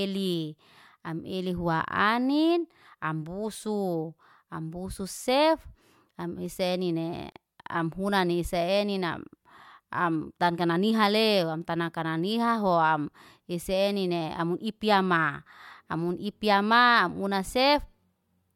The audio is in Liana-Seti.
eli. Am eli hua anin, am busu. Am busu sef, am ese enine. Am huna ni se ninam. Am tan kananihale, am tan kananihe ho am. Am ese nine, am unipia ma, am unipia ma, am una sef